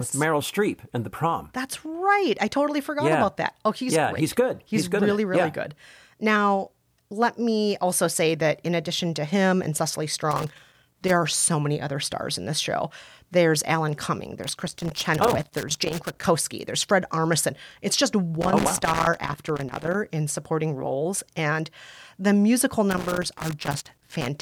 with Meryl Streep in The Prom. That's right. I totally forgot yeah. about that. Oh, he's yeah, great. he's good. He's, he's good really really yeah. good. Now, let me also say that in addition to him and Cecily Strong, there are so many other stars in this show. There's Alan Cumming, there's Kristin Chenoweth, oh. there's Jane Krakowski, there's Fred Armisen. It's just oh, one oh, wow. star after another in supporting roles. And the musical numbers are just